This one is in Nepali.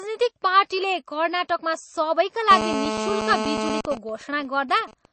राजनीतिक पार्टीले कर्नाटकमा सबैका लागि निःशुल्क बिजुलीको घोषणा गर्दा